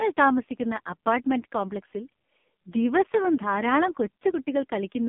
താമസിക്കുന്ന അപ്പാർട്ട്മെന്‍റ് കോംപ്ലക്സിൽ ദിവസവും ധാരാളം കൊച്ചുകുട്ടികൾ കളിക്കുന്നതിനാൽ